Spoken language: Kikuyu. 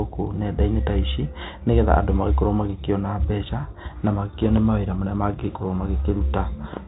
gũkũ ng'enda-inĩ ta ici nĩ getha andũ magagĩkorwo makĩona mbeca na makĩone mawĩra marĩa mangĩgĩkorwo makĩruta.